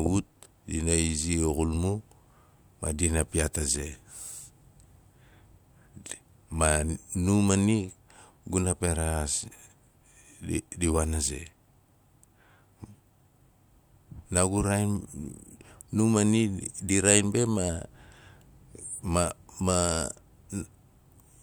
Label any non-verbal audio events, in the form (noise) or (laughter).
piyaat aze. (noise) ma nu ma ni dina pe rexaas di waan aze. Naagu raain (noise) nu ma ni di raaijnj be ma- ma- ma (noise)